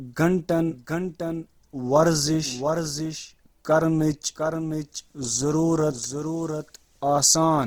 گٲنٛٹن ہِنٛز ورزش کرنٕچ ضٔروٗرت